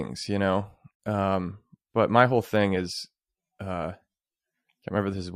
you know um but my whole thing is uh i remember this is